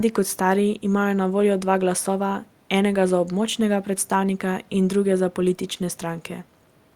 kot stari imajo na voljo dva glasova, enega za območnega predstavnika in drugega za politične stranke.